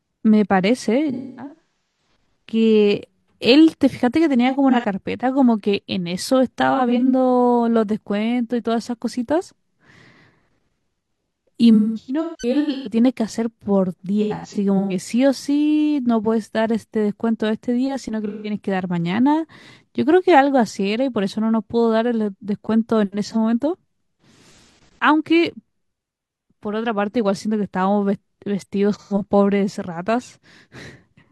me parece ya que él, te fíjate que tenía como una carpeta, como que en eso estaba viendo los descuentos y todas esas cositas. Imagino que él lo tiene que hacer por día, así como que sí o sí no puedes dar este descuento este día, sino que tienes que dar mañana. Yo creo que algo así era y por eso no nos pudo dar el descuento en ese momento. Aunque por otra parte igual siento que estábamos ves- vestidos como pobres ratas.